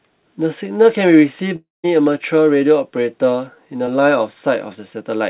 this signal can received any amateur radio operator in the line of sight of the satellite